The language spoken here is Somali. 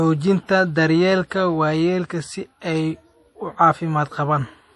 Xoojinta daryeelka waayeelka si ay u caafimaad qabaan.